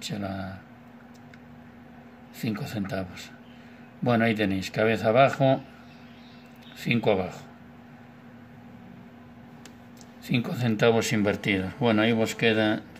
la 5 centavos. Bueno, ahí tenéis, cabeza abajo, 5 abajo. 5 centavos invertidos. Bueno, ahí vos queda